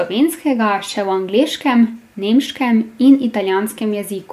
slovenskega še v angleškem, nemškem in italijanskem jeziku.